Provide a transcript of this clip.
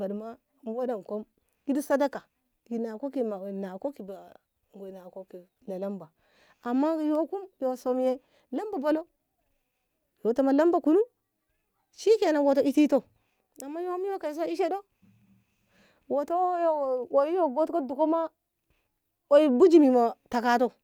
ma waɗanko gigi sadaka kinako kila gidi lalamba amman yukum yu somiye lamba ballaw yutama lamba kunum shikenan wato iteto amman yumu yo kaise ishe ɗo wuto yo oyum gudko dishema oyun biji ma takato